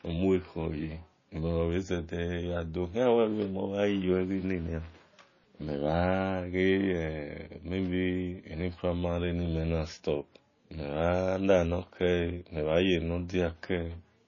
memukho yi, ni mhe zede yado khian, uwe memhan yo egini nia eni primary ni mena stop mhe bha la-eno kere mhe bha la-eno khere mhe bhe ye-eno-diko